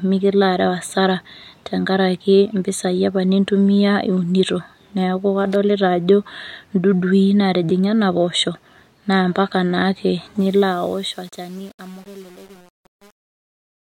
miikilo areu asara. tenkaraki mpisai apa nintumia iunito, neeku kadolita ajo idudui naatijing'a ena poosho naa mpaka nake nilo aosh olchani, amu kelelek emitiki enaduoo poosho